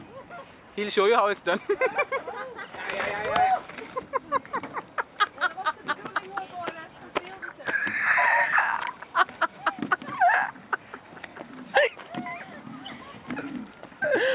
He'll show you how it's done.